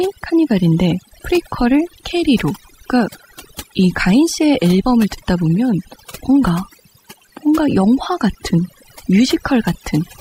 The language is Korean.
카니발인데 프리퀄을 캐리로. 그러니까 이 가인 씨의 앨범을 듣다 보면 뭔가 뭔가 영화 같은 뮤지컬 같은